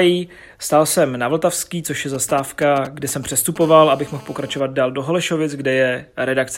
stál jsem na Vltavský, což je zastávka, kde jsem přestupoval, abych mohl pokračovat dál do Holešovic, kde je redakce